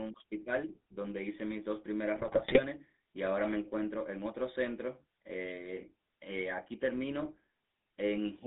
en un hospital donde hice mis dos primeras rotaciones y ahora me encuentro en otro centro. Eh, eh, aquí termino en